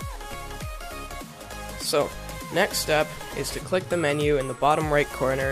So, next step is to click the menu in the bottom right corner,